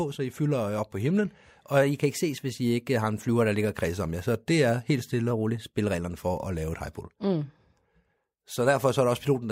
på, så I fylder op på himlen, og I kan ikke ses, hvis I ikke har en flyver, der ligger og om jer. Så det er helt stille og roligt spillereglerne for at lave et hejpull. Mm. Så derfor så er det også piloten, der